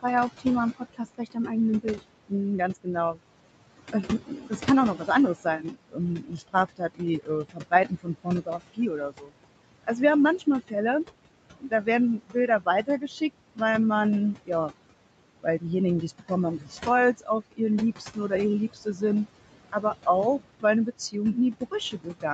war ja auch Thema im Podcast Recht am eigenen Bild. Hm, ganz genau. Ähm, das kann auch noch was anderes sein. Ähm, eine Straftat wie äh, Verbreiten von Pornografie oder so. Also wir haben manchmal Fälle, da werden Bilder weitergeschickt, weil man, ja, weil diejenigen, die es bekommen haben, so stolz auf ihren Liebsten oder ihre Liebste sind, aber auch, weil eine Beziehung in die Brüche gegangen